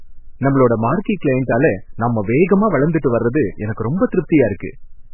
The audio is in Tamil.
நம்மளோட மார்க்கீ கிளையண்டால நாம வேகமாக வளர்ந்துட்டு வர்றது எனக்கு ரொம்ப திருப்தியா இருக்கு.